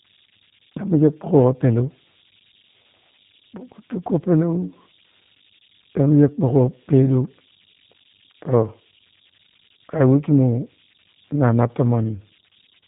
ɗan mikha peleu ɓoksuku peleu banya ɓuglo pedeu to kha kakmu nana tomon ni